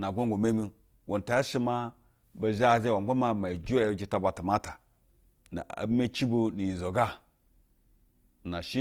na agwangwama mi iwene te yaa shɛ maa be zhajɛ we ma gba maa mejwe nujita bwa tumata na ee meci bunu nyizoga una shɛ